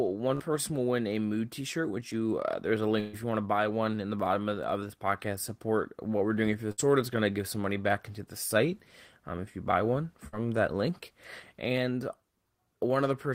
One person will win a mood T-shirt, which you uh, there's a link if you want to buy one in the bottom of, the, of this podcast. Support what we're doing. If the sword is going to give some money back into the site, um, if you buy one from that link, and one other person